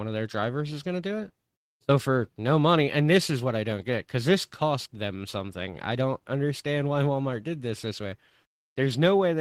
of their drivers is going to do it. So for no money, and this is what I don't get because this cost them something. I don't understand why Walmart did this this way. There's no way